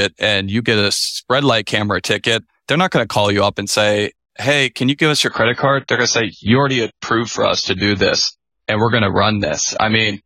and you get a red light camera ticket, they're not going to call you up and say, Hey, can you give us your credit card? They're going to say, you already approved for us to do this and we're going to run this. I mean,